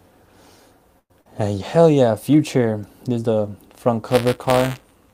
Hey, hell yeah, Future. This is the front cover car.